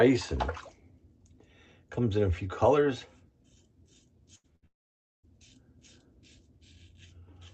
price and comes in a few colors.